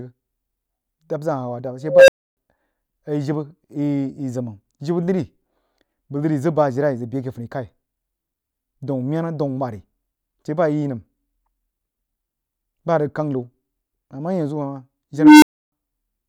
fyegha dabba zəg- ahah ashe yi jibbə yi zim məng jibbə on bəg nri nri zibba ajirenni zəg beh keh funi kai dau meyanan, daun mani ashe ba ayi nəm bah rig kangha nau ama yanzu hah